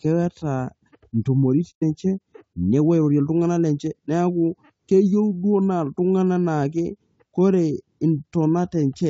keeta intumoritin enche, nepuuo airorie iltungana ninche neku keyieu duoo naa iltungana, naa ore ntonat enche